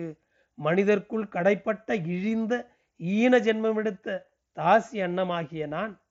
மனிதர்க்குள் கடைப்பட்ட இழிந்த ஈன எடுத்த தாசி அன்னமாகிய நான்